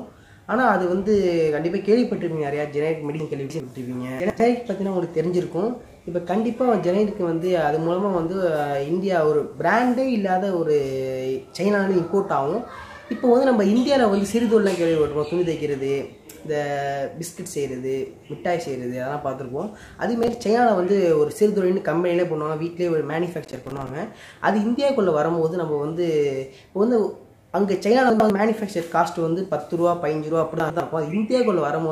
ஆனால் அது வந்து கண்டிப்பாக கேள்விப்பட்டிருப்பீங்க நிறையா ஜெனரிக் மெடிசன் கேள்விப்பட்டிருப்பீங்க ஜெனரிக் பற்றினா உங்களுக்கு தெரிஞ்சிருக்கும் இப்போ கண்டிப்பாக ஜெனரிக் வந்து அது மூலமாக வந்து இந்தியா ஒரு பிராண்டே இல்லாத ஒரு சைனாலும் இம்போர்ட் ஆகும் இப்போ வந்து நம்ம இந்தியாவில் வந்து சிறுதொழிலாம் கேள்விப்பட்டிருக்கோம் துணி தைக்கிறது இந்த பிஸ்கட் செய்கிறது மிட்டாய் செய்கிறது அதெல்லாம் பார்த்துருப்போம் அதேமாரி சைனாவில் வந்து ஒரு சிறுதொழில்னு கம்பெனிலே பண்ணுவாங்க வீட்லேயே ஒரு மேனுஃபேக்சர் பண்ணுவாங்க அது இந்தியாவுக்குள்ளே வரும்போது நம்ம வந்து இப்போ வந்து அங்கே சைனாவில் வந்து மேனுஃபேக்சர் காஸ்ட் வந்து பத்து ரூபா பதினஞ்சு ரூபா அப்படி தான் இருக்கும் அது இந்தியாவுக்குள்ள வரும்போது